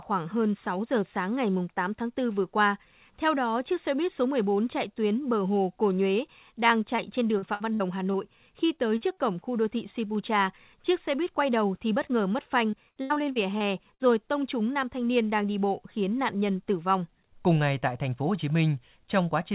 khoảng hơn 6 giờ sáng ngày 8 tháng 4 vừa qua. Theo đó, chiếc xe buýt số 14 chạy tuyến bờ hồ Cổ Nhuế đang chạy trên đường Phạm Văn Đồng, Hà Nội. Khi tới trước cổng khu đô thị Sipucha, chiếc xe buýt quay đầu thì bất ngờ mất phanh, lao lên vỉa hè rồi tông trúng nam thanh niên đang đi bộ khiến nạn nhân tử vong. Cùng ngày tại thành phố Hồ Chí Minh, trong quá